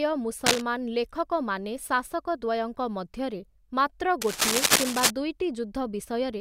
ମୁସଲ୍‍ମାନ ଲେଖକମାନେ ଶାସକ ଦ୍ୱୟଙ୍କ ମଧ୍ୟରେ ମାତ୍ର ଗୋଟିଏ କିମ୍ବା ଦୁଇଟି ଯୁଦ୍ଧ ବିଷୟରେ